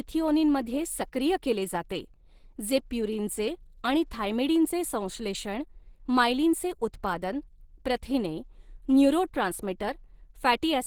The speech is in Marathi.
मिथिओनिनमध्ये सक्रिय केले जाते, जे प्युरिनचे आणि थायमिडीनचे संश्लेषण, मायलीनचे उत्पादन, प्रथिने न्यूरोट्रांसमीटर फॅटी